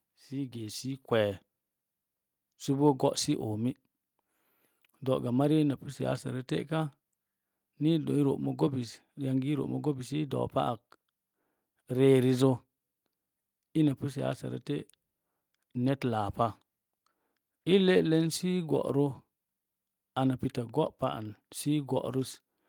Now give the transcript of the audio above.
si geesi kwee səbo go'si oomi do'gamari ina pu siyasa ta'ra ni i doo i ro'ba gobi yangi i robo gobi a doopa ak ri erizo ina pu siyasara te’ net laapa i le'len si go'ro ana pita go'pa an si i go'rəs